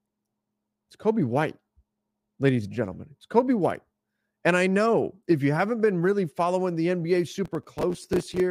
it's Coby White, ladies and gentlemen. It's Coby White. And I know if you haven't been really following the NBA super close this year,